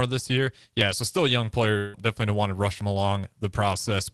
this year, yeah. So still a young player. definitely don't want to rush him along the process.